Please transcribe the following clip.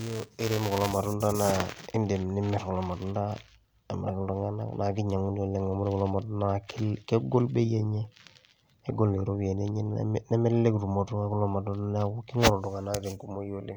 oirem kulo matunda naa iindim nimir kulo matunda amiraki iltung'anak naa kinyang'uni oleng' amu ore kulo matunda naa kegol bei enye, kegol iropiani enye neme nemelelek tumoto ee kulo matunda , neeku king'oru iltung'anak te nkumoi oleng'.